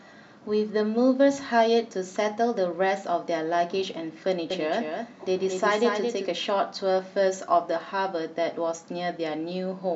with the movers hired to settle the rest of their luggage and furniture they decided to take a short tour first of the harbour that was near their new home